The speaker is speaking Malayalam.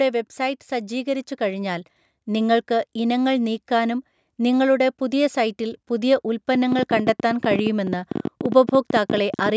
വെബ്‌സൈറ്റ് സജ്ജീകരിച്ചുകഴിഞ്ഞാൽ, നിങ്ങൾക്ക് ഇനങ്ങൾ നീക്കാനും നിങ്ങളുടെ പുതിയ സൈറ്റിൽ പുതിയ ഉൽപ്പന്നങ്ങൾ കണ്ടെത്താൻ കഴിയുമെന്ന് ഉപഭോക്താക്കളെ